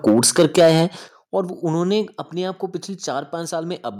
course करके आया है और उन्होंने अपने आप को पिछले चार पाँच साल में